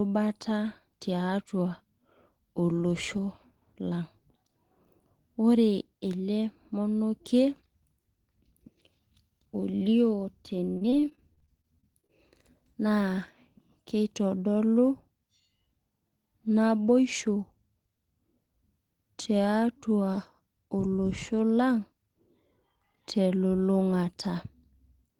erubata tiatua olosho lang. ore ele monokie, olioo tene ,naa kitodolu naboisho tiatua olosho lang telulungata.